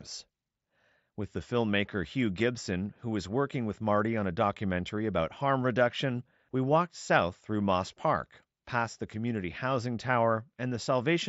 With the filmmaker Hugh Gibson, who was working with Marty on a documentary about harm reduction, we walked south through Moss Park, past the community housing tower and the Salvation